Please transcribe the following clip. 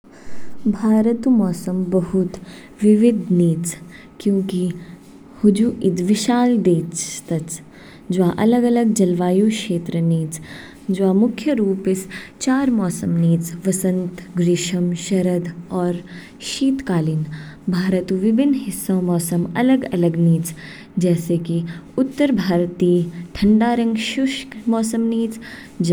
भारत ऊ मौसम बहुत विविध निच, क्योंकि हुजु ईद विशाल देश तच। जवा अलग अलग जलवायु क्षेत्र निच, जवा मुख्य रूपस चार मौसम निच। वसंत, ग्रीष्म, शरद, और शीतकालीन। भारत कऊ विभिन्न हिस्सों मौसम अलग अलग निच जैसे कि उत्तरी भारती ठंडा रंग शुष्क मौसम निच,